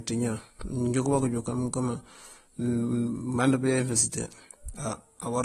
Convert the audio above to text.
di ñáan jukëba pëjuk, amëkëma mbandëba pëya uniwerësite haam awara